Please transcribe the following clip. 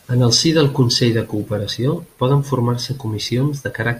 En el si del Consell de Cooperació poden formar-se comissions de caràcter